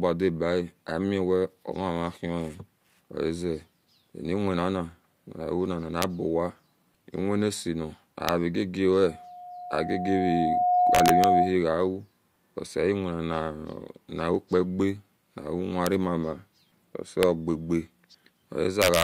diabae amiwe omuhihun oaze anwinana nima una ninabuwao ewinnaseni aregagewe ave gagie hulamivhiyea because ewina nau eiwinaupaga nauwira mama because egaga ozeaga